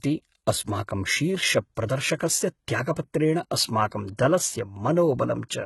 अस्माकं शीर्षप्रदर्शकस्य त्यागपत्रेण अस्माकं दलस्य मनोबलं च